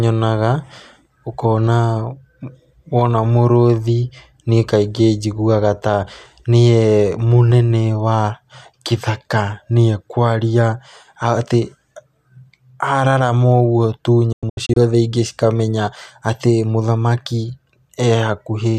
nyonaga, ũkona wona mũrũthi niĩ kaingi njĩgũaga nie mũnene wa gĩthaka niĩ kwarĩa atĩ ararama ũgũo tũ nyamũ ciothe cĩkamenya atĩ mũthamaki ehakũhĩ